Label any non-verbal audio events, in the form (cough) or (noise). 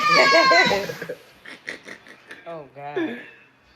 (laughs) oh God.